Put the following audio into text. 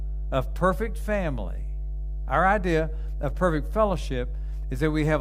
of perfect family, our idea of perfect fellowship, is that we have